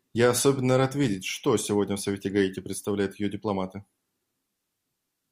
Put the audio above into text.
Я особенно рад видеть, что сегодня в Совете Гаити представляют ее дипломаты.